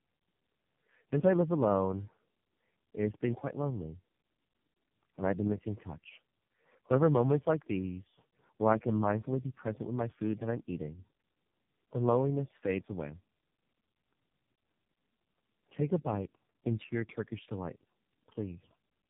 Since I live alone, it has been quite lonely, and I've been missing touch. However, moments like these where I can mindfully be present with my food that I'm eating, the loneliness fades away. Take a bite into your Turkish delight, please.